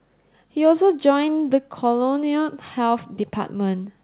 he also joined the colonial health department